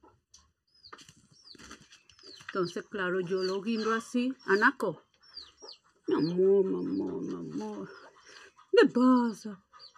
Entonces, claro, yo lo guindo así. Anaco. Mi amor, mi amor, mi amor. ¿Qué pasa?